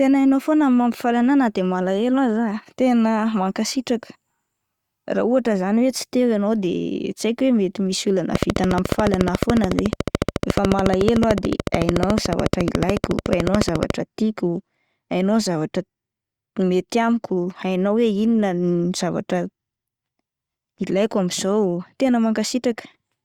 Tena hainao foana ny mampifaly anah na de malahelo aza ah, tena mankasitraka raha ohatra zany hoe tsy teo ianao de tsy haiko hoe mety misy olona nahavita nampifaly anaha foana ve? Rehefa malahelo ah de hainao ny zavatra ilaiko, hainao ny zavatra tiako oh, hainao ny zavatra m-mety amiko oh, hainao hoe inona ny zavatra ilaiko amin'izao oh, tena mankasitraka.